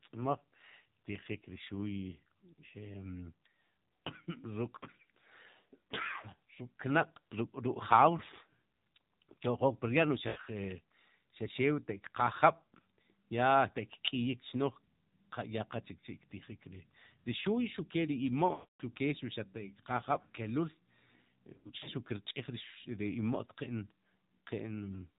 yetz'maj ktijik ri xuy e ruk'knaq'ruk'jaws kyo'qok pu rya'l no'j xaq xew ate'q kqaaj jab' ya te'q kk'iyik chnooj ya qa chikchi'ktijik ri xuy xuq ke ri imo't xuq ke xaq te' kqaaj jab' keluul uche xuq ki rch'ij ri imo't qi'n, qi'n